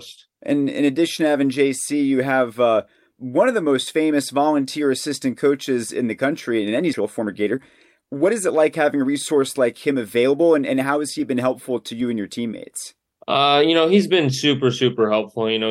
most. And in addition to having JC, you have uh, one of the most famous volunteer assistant coaches in the country in any Horschel, a former Gator. What is it like having a resource like him available, and, and how has he been helpful to you and your teammates? Uh, you know, he's been super, super helpful. You know,